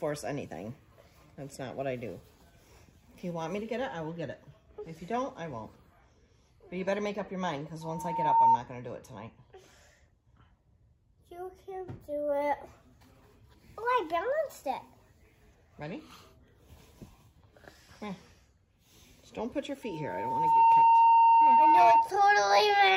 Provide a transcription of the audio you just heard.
force anything. That's not what I do. If you want me to get it, I will get it. If you don't, I won't. But you better make up your mind, because once I get up, I'm not going to do it tonight. You can do it. Oh, I balanced it. Ready? Come here. Just don't put your feet here. I don't want to get kicked. Come here. I know it's totally ready.